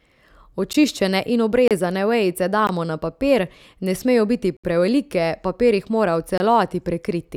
Očiščene in obrezane vejice damo na papir, ne smejo biti prevelike, papir jih mora v celoti prekriti.